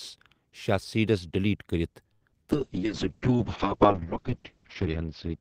شیا seeds delete کٔرِتھ تہٕ یہِ زٕ ٹیوٗب ہاپا لۄکٕٹۍ شُرۍھٮ۪ن سۭتۍ